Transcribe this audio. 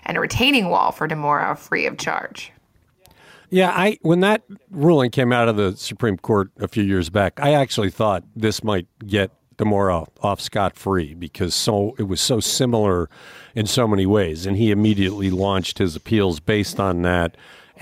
and a retaining wall for Dimora free of charge. Yeah, I when that ruling came out of the Supreme Court a few years back, I actually thought this might get Dimora off scot free because so it was so similar in so many ways, and he immediately launched his appeals based on that.